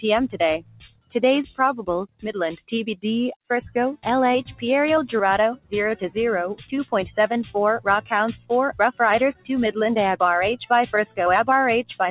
p.m. today. Today's probables, Midland, TBD, Frisco, LH, Ariel Dorado, 0-0, 2.74, Rockhounds 4, Rough Riders 2 Midland Abar H by Frisco Abar H by